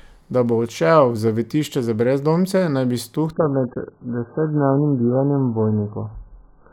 Da bo odšel v zavetišče za brezdomce, naj bi stuhtal med desetdnevnim bivanjem v Vojniku.